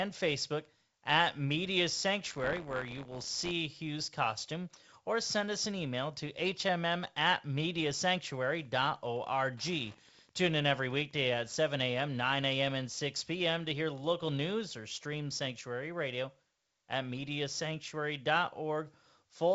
and Facebook at Media Sanctuary, where you will see Hugh's costume, or send us an email to hmm at mediasanctuary.org. Tune in every weekday at 7 a.m., 9 a.m., and 6 p.m. to hear local news or stream Sanctuary Radio at mediasanctuary.org. Full